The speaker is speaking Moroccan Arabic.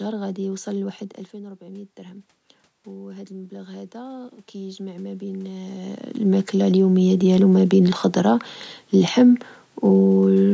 الشهر غادي يوصل لواحد الفين او ربعمية درهم وهذا المبلغ هذا كيجمع ما بين الماكلة اليومية ديالو وما بين الخضرة اللحم والمشروبات